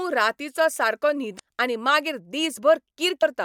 रातीचो सारको न्हिदना आनी मागीर दिसभर किरकिर करता.